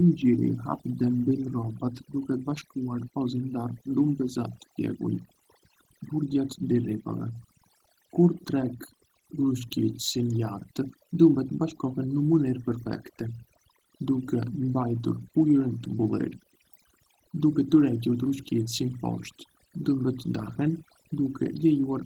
Zinxhiri hap dhe mbyll rrobat duke bashkuar ose ndarë dhëmbëza të vegjël përgjatë dy rripave. Kur tërheq rrëshqitësin lart, dhëmbët bashkohen në mënyrë perfekte, duke mbajtur pëlhurën të mbyllur. Duke tërhequr rrëshqitësin poshtë, dhëmbët ndahen, duke lejuar